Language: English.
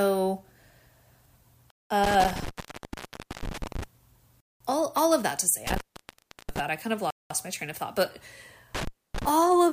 So uh all all of that to say, that. I kind of lost my train of thought, but all of